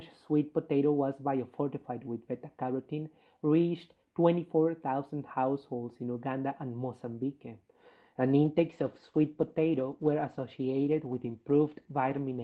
sweet potato was biofortified with beta carotene reached 24,000 households in Uganda and Mozambique. And intakes of sweet potato were associated with improved vitamin